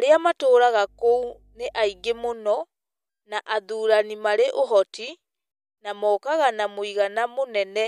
arĩa matũũraga kũu nĩ aingĩ mũno, nĩ athuurani marĩ uhoti, na mokaga na mũigana mũnene